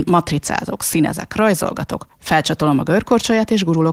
matricázok, színezek, rajzolgatok, felcsatolom a görkorcsolyát és gurulok